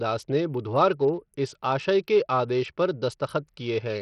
दास ने बुधवार को, इस आशय के आदेश पर दस्तख़त किए हैं.